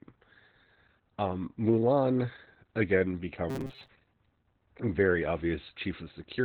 Um, Mulan again becomes very obvious chief of security.